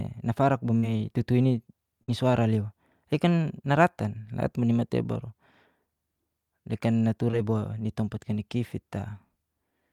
nafarak bomai tutuini niswara lewa niken naratan niken naturaibo nitompatkan nikifit'a.